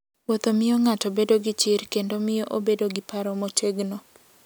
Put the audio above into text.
Wuotho miyo ng'ato bedo gi chir kendo miyo obedo gi paro motegno.